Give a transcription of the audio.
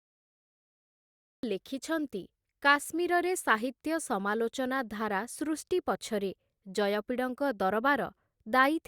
ଲେଖିଛନ୍ତି, କାଶ୍ମୀରରେ ସାହିତ୍ୟ ସମାଲୋଚନା ଧାରା ସୃଷ୍ଟି ପଛରେ ଜୟପିଡ଼ଙ୍କ ଦରବାର ଦାୟୀ